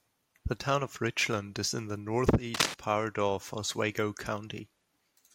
The Town of Richland is in the northeast part of Oswego County.